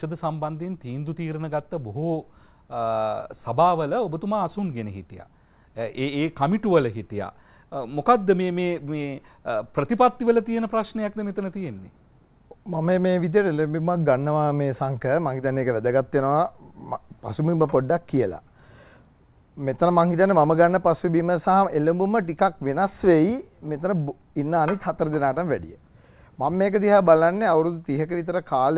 සම්බන්ධයෙන් තීන්දු තීරණ ගත්ත බොහෝ සභාවල ඔබතුමා අසුන් ගෙන හිටියා. ඒ ඒ කමිටුවල හිටියා. මොකක්ද මේ ප්‍රතිපත්තිවල තියෙන ප්‍රශ්නයක්ද මෙතන තියෙන්නේ. මම මේ විදිර ලැබිමක් ගන්නවා මේ සංක මහිතන එක වැදගත්වෙනවා පසුමිම පොඩ්ඩක් කියලා. මෙතන මංහිතන මම ගන්න පසුබීම සහ එල්ලඹුම ටිකක් වෙනස් වෙයි මෙතන ඉන්න අනිත් හතර දෙනාට වැඩිය. මම මේක දිහා බලන්නේ අවුරුදු 30ක විතර